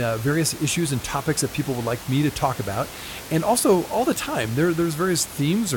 uh, various issues and topics that people would like me to talk about. And also, all the time, there, there's various themes or